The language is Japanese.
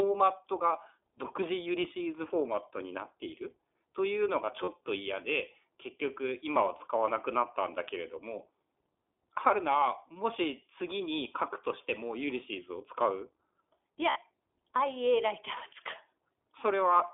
ーマットが独自ユリシーズフォーマットになっているというのがちっと嫌で、結局今は使わなくなったんだけれども、はるな、もし次に書くとしてもユリシーズを使ういや、IA ライターを使う。それは、